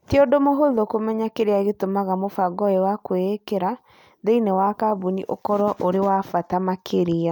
Ti ũndũ mũhũthũ kũmenya kĩrĩa gĩtũmaga mũbango ũyũ wa kũwĩkĩra thĩiniĩ wa kambuni ũkorũo ũrĩ wa bata makĩria.